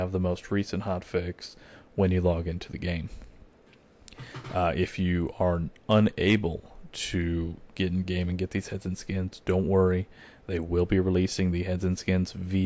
the most recent hotfix when you log into the game. Uh, if you are unable to get in game and get these heads and skins, don't worry. They will be releasing the heads and skins via